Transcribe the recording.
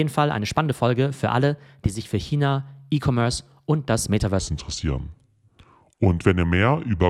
jeden Fall eine spannende Folge für alle, die sich für China, E-Commerce und das Metaverse interessieren. Und wenn ihr mehr über